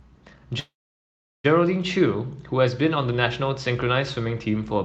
Geraldine Chew who has been on the national synchronised swimming team for